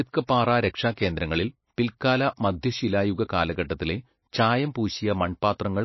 പാറ രക്ഷാകേന്ദ്രങ്ങളിൽ പിൽക്കാല മധ്യശിലായുഗ കാലഘട്ടത്തിലെ ചായം പൂശിയ മൺപാത്രങ്ങൾ